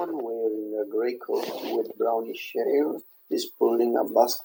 wearing a gray coat, with brownish hair, is pulling a